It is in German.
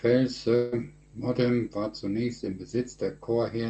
Chapelle-sur-Moudon war zunächst im Besitz der Chorherren